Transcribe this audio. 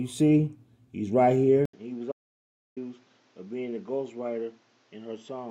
see, he's right here. he was accused of being a ghostwriter in her songs.